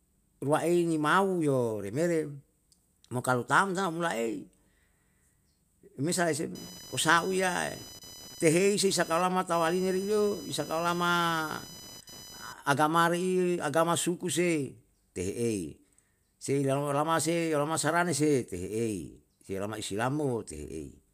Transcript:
rua ei ni mau yo re mere, mo kalu tam, tam laei, me sa ise me, osauiya'e tehei sai saka lau mata waline ri'iyo isakaolama, agama ri iri agama suku se, tehe ei, sei la olama se, yolama sarane se, tehe ei, sei yolama islam mo tehe ei,